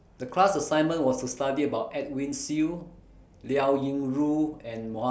The class assignment was to study about Edwin Siew Liao Yingru and